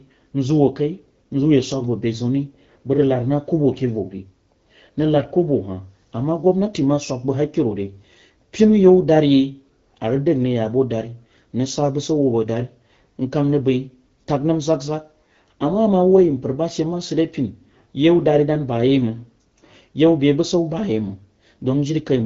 sun zanf wuh yaj nam keh bang zang wuh kai nzaang wuh yak nam keh bang zang wuh kai nzəng wuh yej suk a bo nrig laf kobo dari yeh a rig dang urig yah ba dari nrig sah bushu wuh abo dari nkang rig bai tag nam zag zag, ama ma wuh mpar ba she ma sid re pani yu dari dang ba yeh mang yaun bei bushu ba yeh mang dun jirikaimang